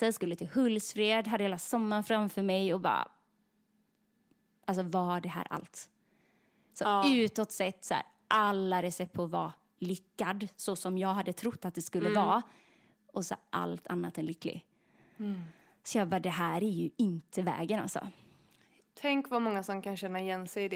skulle till Hultsfred, hade hela sommaren framför mig och bara... Alltså var det här allt? Så ja. utåt sett, så här, alla recept på vad lyckad så som jag hade trott att det skulle mm. vara. Och så allt annat än lycklig. Mm. Så jag bara, det här är ju inte vägen alltså. Tänk vad många som kan känna igen sig i